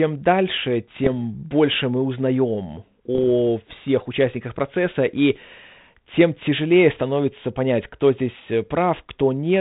чем дальше, тем больше мы узнаем о всех участниках процесса, и тем тяжелее становится понять, кто здесь э, прав, кто нет,